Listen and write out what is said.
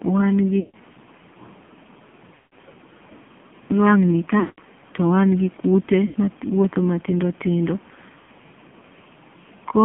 wan gi lwang' ni ka to wan gi kute mawuotho matindo tindo